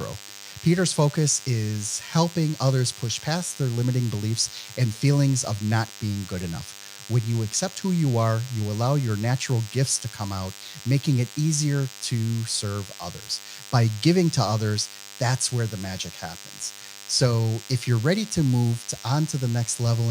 Peter's focus is helping others push past their limiting beliefs and feelings of not being good enough. When you accept who you are, you allow your natural gifts to come out, making it easier to serve others. By giving to others, that's where the magic happens. So if you're ready to move to on to the next level